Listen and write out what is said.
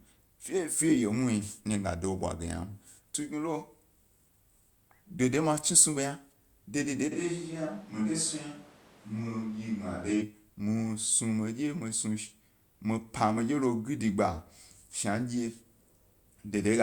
fefe yo muhni endye mi ga de wo bwa ge ynam, tugni lo de de ma chi snu ḃa yna, de dede ndye zhi mide snu yna, mi yi gbmada yi, mi snu mi snu mi pam midye lo gidigba shnadye de wo